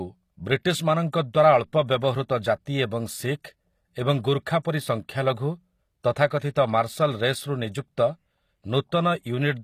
ବ୍ରିଟିଶମାନଙ୍କ ଦ୍ୱାରା ଅଳ୍ପ ବ୍ୟବହୃତ ଜାତିଏବଂ ଶିଖ ଏବଂ ଗୁର୍ଖା ପରି ସଂଖ୍ୟାଲଘୁ ତଥାକଥିତ ମାର୍ଶଲ ରେସ୍ ରୁ ନିଯୁକ୍ତ ନୂତନ ୟୁନିଟ୍